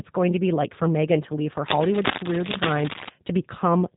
it's going to be like for Meghan to leave her Hollywood career behind to become